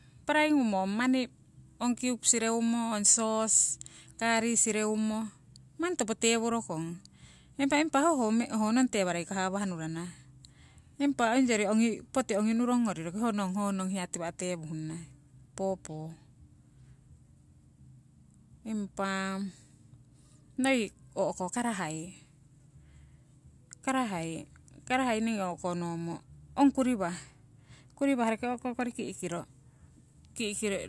Paraiying ngumo ong manni ong cube sireumo, ong sauce, kari sireumo, manni topo teworokong. Impa impa hoho ho nong tewarei ko hawah nurana. Impa ongyori ongi poti ongi nurong ngori honong honong hiya tiwa' tewuhnana, popo. Impa noi o'ko karahai, karahai, karahai ningi o'konomo ong kuriwah, kuriwah roki o'ko kori ki'kiro, ki'kiro